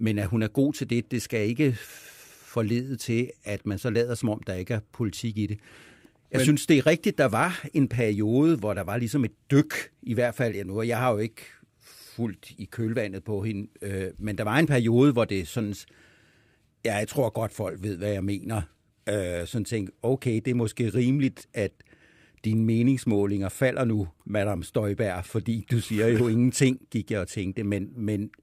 Men at hun er god til det, det skal ikke forlede til, at man så lader som om, der ikke er politik i det. Jeg Men... synes, det er rigtigt, der var en periode, hvor der var ligesom et dyk, i hvert fald, nu, jeg har jo ikke fuldt i kølvandet på hende. Øh, men der var en periode, hvor det sådan... Ja, jeg tror godt, folk ved, hvad jeg mener. Øh, sådan tænkte, okay, det er måske rimeligt, at dine meningsmålinger falder nu, Madame Støjberg, fordi du siger jo ingenting, gik jeg og tænkte. Men, men